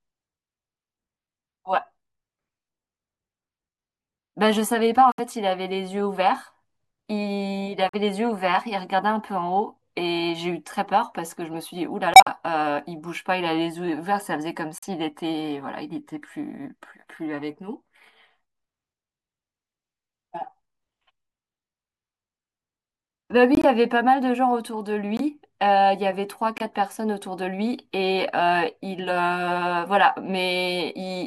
Ouais. Ben je savais pas fait, il avait les yeux ouverts. Il avait les yeux ouverts, il regardait un peu en haut et j'ai eu très peur parce que je me suis dit ouh là là, euh, il bouge pas, il a les yeux ouverts, ça faisait comme s'il était voilà, il était plus plus plus avec nous. Bah oui, avait pas mal de gens autour de lui. Euh, il y avait trois, quatre personnes autour de lui et euh, il euh, voilà. Mais il,